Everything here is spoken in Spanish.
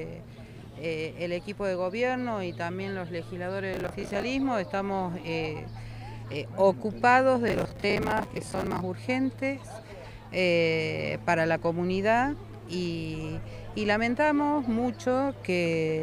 eh, el equipo de gobierno y también los legisladores del oficialismo estamos... Eh, ocupados de los temas que son más urgentes eh, para la comunidad y, lamentamos mucho que,